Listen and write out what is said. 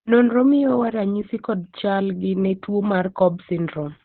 nonro miyowa ranyisi kod chal gi ne tuo mar cobb syndrome